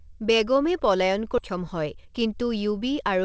বেগমে পলায়ন সক্ষম হয়, কিন্তু য়ুৱী আৰু